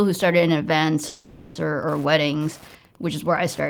who started in events or, or weddings, which is where I started,